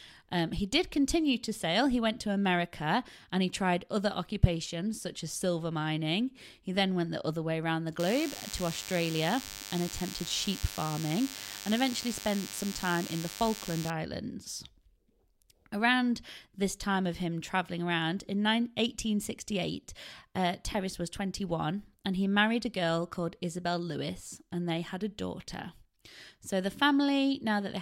Um, he did continue to sail. He went to America and he tried other occupations such as silver mining. He then went the other way around the globe to Australia and attempted sheep farming and eventually spent some time in the Falkland Islands. Around this time of him travelling around, in 1868, uh, Terriss was 21 and he married a girl called Isabel Lewis and they had a daughter. So the family, now that they